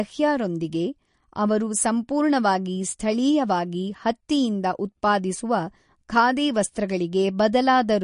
ದಹ್ಯಾರೊಂದಿಗೆ, ಅವರು ಸಂಪೂರ್ಣವಾಗಿ ಸ್ಥಳೀಯವಾಗಿ ಹತ್ತಿಯಿಂದ ಉತ್ಪಾದಿಸುವ ಖಾದಿ ವಸ್ತ್ರಗಳಿಗೆ ಬದಲಾದರು.